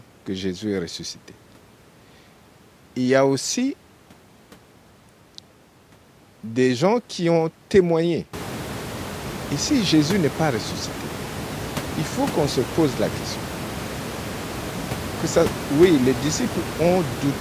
que Jésus est ressuscité il y a aussi des gens qui ont témoigné. Et si Jésus n'est pas ressuscité, il faut qu'on se pose la question. Que ça, oui, les disciples ont douté